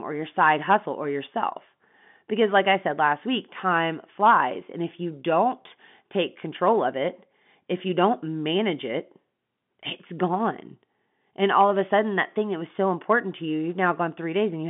or your side hustle or yourself. Because, like I said last week, time flies. And if you don't take control of it, if you don't manage it, it's gone. And all of a sudden, that thing that was so important to you, you've now gone three days and you